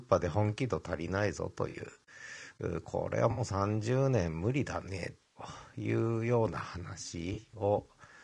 端で本気度足りないぞというこれはう30年無理だねいうような話を